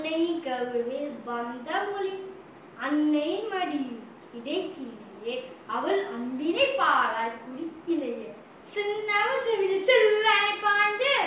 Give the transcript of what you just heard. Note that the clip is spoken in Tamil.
கருவில் வந்த மொழி அன்னை மடி இடைக்கீழே அவள் அன்பினை பாராய் குடி